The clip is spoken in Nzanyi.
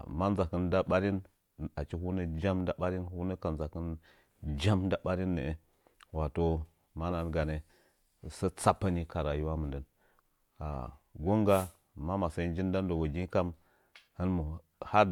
ma nzakɨn nda ɓari achi hunə jaun nda ɓarin hunə ka dzakɨn jam nda ɓarin nə'ə wato manahan ganə sə tsapəni ka rayiwa mɨndən gəngga ma masəə njin nda ndəwəging kam hin